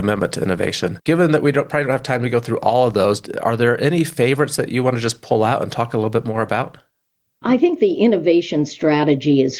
commitment to innovation. Given that we don't, probably don't have time to go through all of those, are there any favorites that you want to just pull out and talk a little bit more about? I think the innovation strategy is